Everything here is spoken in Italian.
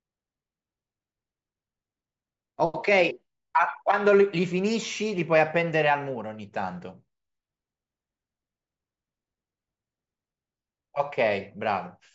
Ok, a- quando li, li finisci li puoi appendere al muro ogni tanto. Ok, bravo.